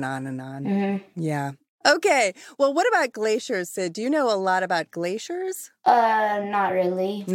on and on? Mm-hmm. Yeah. Okay. Well, what about glaciers, Sid? Do you know a lot about glaciers? Uh, not really.